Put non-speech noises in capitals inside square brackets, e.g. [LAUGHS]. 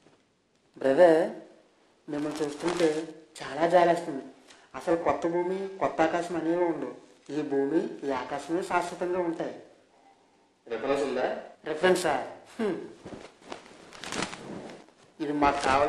[LAUGHS] brother మిమ్మల్ని చూస్తుంటే చాలా జాలేస్తుంది అసలు కొత్త భూమి కొత్త ఆకాశం అనేవి ఉండవు ఈ భూమి ఈ ఆకాశమే శాశ్వతంగా ఉంటాయి రిఫరెన్స్ ఉందా రిఫరెన్సా ఇది మా కావలకోట